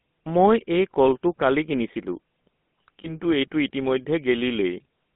মই এই কলটো কালি কিনিছিলোঁ কিন্তু এইটো ইতিমধ্যে গেলিলেই।